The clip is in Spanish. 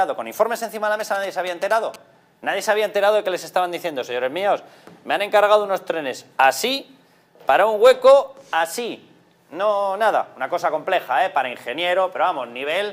¿Con informes encima de la mesa nadie se había enterado? Nadie se había enterado de que les estaban diciendo, señores míos, me han encargado unos trenes así, para un hueco así, no, nada, una cosa compleja, ¿eh? para ingeniero, pero vamos, nivel